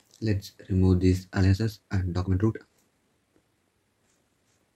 let's remove these aliases and document root